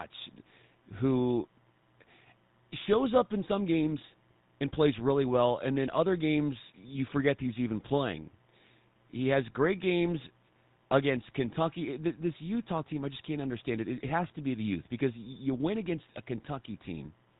Gach, who shows up in some games and plays really well. And then other games, you forget he's even playing. He has great games against Kentucky. This Utah team, I just can't understand it. It has to be the youth because you win against a Kentucky team,